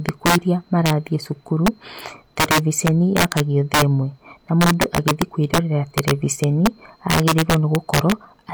thikũ irĩa marathiĩ cukuru terebeceni yakagio thaa ĩmwe na mũndũ agĩthiĩ kwĩrorera terebiceni agĩrĩirwo nĩ gũkorwo